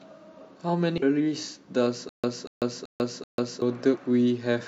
How Many Calories Does Deodeok Gui Have